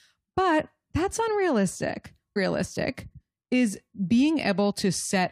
But that's unrealistic. realistic is being able to set